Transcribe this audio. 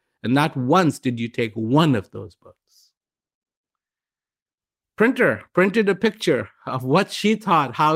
and not once did you take one of those boats. Printer printed a picture of what she thought how